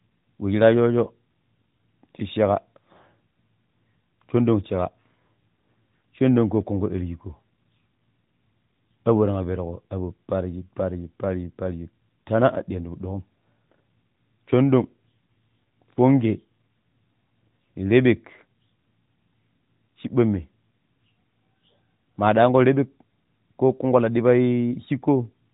Wu shira sho sho, ti shikka shondong shikka, shondona ko kunko ele shik. Abo tan perko abo pariji pariji pariji pariji tana a diya ti pidi dokam. Shondong, funge, rebek, shibbamme, ma daanko rebek ko kunko la diba shikko